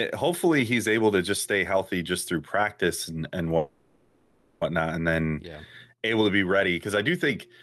it, hopefully he's able to just stay healthy just through practice and and whatnot, and then yeah. able to be ready because I do think